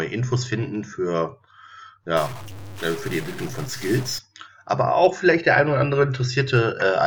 Infos finden für, ja, äh, für die Entwicklung von Skills. Aber auch vielleicht der ein oder andere interessierte äh,